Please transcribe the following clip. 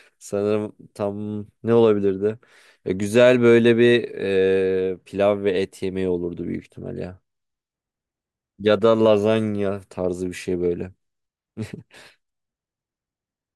sanırım tam ne olabilirdi? Ya güzel böyle bir e, pilav ve et yemeği olurdu büyük ihtimal ya. Ya da lazanya tarzı bir şey böyle.